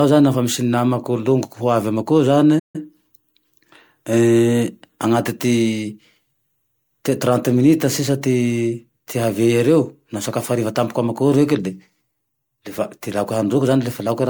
zane lafa misy namako, longoko ho avy amako eo zane, anaty ty trente minita sisa ty ihavia ereo, na hisakafo hariva tampoky amako eo reke le, le fa ty laoky handroako zane le fa laoky